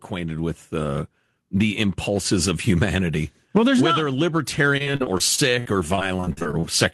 acquainted with uh, the impulses of humanity. Well, there's whether libertarian or sick or violent or sexual